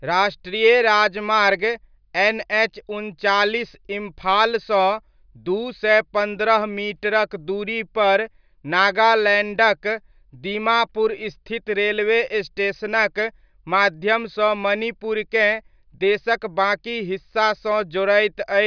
राष्ट्रीय राजमार्ग एनएच उनचालिस इम्फाल सँ दू सय पन्द्रह मीटरक दूरीपर नागालैण्डक दीमापुर स्थित रेलवे स्टेशनक माध्यमसँ मणिपुरकेँ देशक बाकी हिस्सासँ जोड़ैत